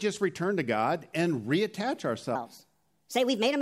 just return to God and reattach ourselves? Say, we've made a